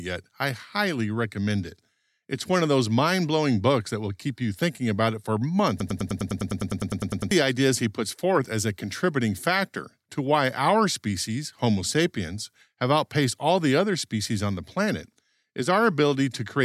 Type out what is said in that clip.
yet, I highly recommend it. It's one of those mind blowing books that will keep you thinking about it for months the ideas he puts forth as a contributing factor to why our species, Homo sapiens, have outpaced all the other species on the planet is our ability to create